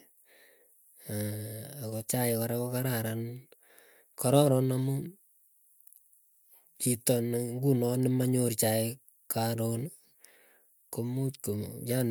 ako chaik, kora kokararan kororon amuu. Chito ne nguno nemanyor chaik karon komuuch ko yaani